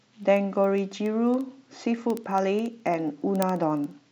Dangojiru Seafood Paella and Unadon